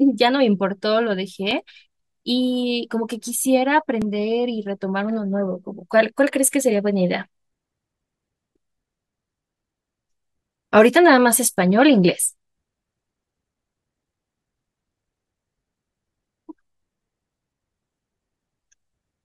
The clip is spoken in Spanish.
ya no me importó, lo dejé y como que quisiera aprender y retomar uno nuevo, como ¿cuál, cuál crees que sería buena idea? Ahorita nada más español e inglés.